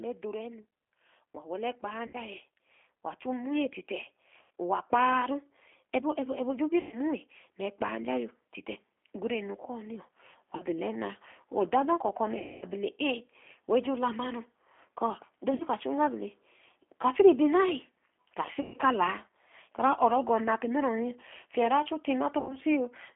wala dorenu. wa wala kpa njaye. wa chu mmu ye tite. wa kparu. abo Abo ju bira mu. ma kpa njayo ko onee abelae bae ju lamaru ko odoyo ka chu ngor abelae. kason binae. ka siri kalae. kara orogo. a chu tima ton nsinyo.